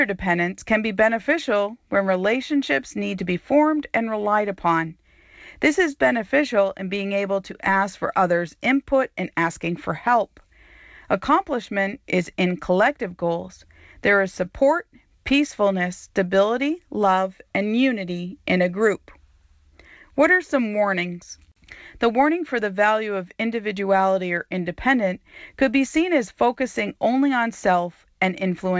interdependence can be beneficial when relationships need to be formed and relied upon. This is beneficial in being able to ask for others' input and asking for help. Accomplishment is in collective goals. There is support, peacefulness, stability, love, and unity in a group. What are some warnings? The warning for the value of individuality or independent could be seen as focusing only on self and influencing